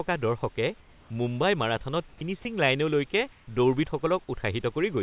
থকা দৰ্শকে মুম্বাই মাৰাথনত ফিনিচিং লাইনলৈকে দৌৰবিদসকলক উৎসাহিত কৰি